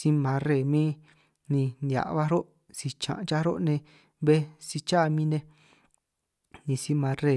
si marre min ni nihia' baj rruhuo' si chaan' chaj ro' nej, bej si chaa min nej ni si marre